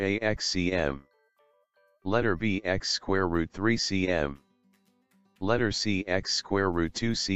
A x cm. Letter B x square root 3 cm. Letter C x square root 2